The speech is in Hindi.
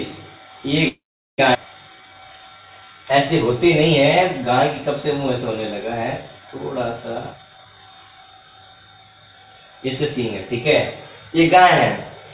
ये गाय ऐसे होती नहीं है गाय की कब से मुंह ऐसे होने लगा है थोड़ा सा इसके सींग है ठीक है ये गाय है